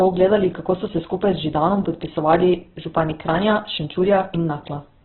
ogledali, kako so se skupaj z Židanom podpisovali župani Kranja, Šenčurja in Nakla.